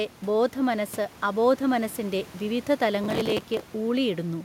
ബോധമനസ്സ് അബോധമനസ്സിന്റെ വിവിധ തലങ്ങളിലേക്ക് ഊളിയിടുന്നു.